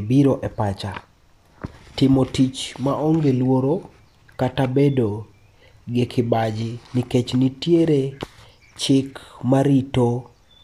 biro e pacha. Timo tich maonge luoro kata bedo gi kibaji nikech nitiere chik marito